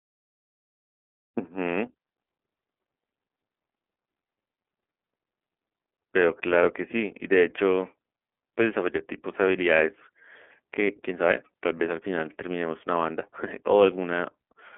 Ujú, pero claro que sí, y de hecho, pues desarrollar tipos de habilidades que, quién sabe, tal vez al final terminemos una banda o alguna,